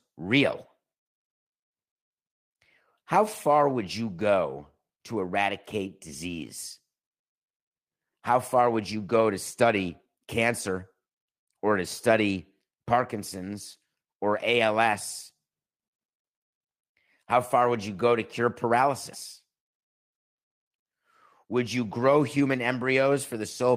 Real. How far would you go to eradicate disease? How far would you go to study cancer or to study Parkinson's or ALS? How far would you go to cure paralysis? Would you grow human embryos for the sole